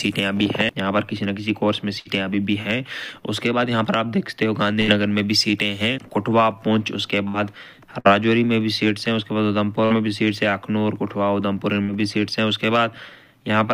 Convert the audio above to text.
सीटें अभी हैं यहाँ पर किसी न किसी कोर्स में सीटें अभी भी हैं उसके बाद यहाँ पर आप देखते हो गांधी में भी सीटें हैं कुटवा पुंछ उसके बाद राजौरी में भी सीट्स हैं उसके बाद उधमपुर में भी सीट्स हैं अखनूर कुठवा उधमपुर में भी सीट्स हैं उसके बाद यहाँ पर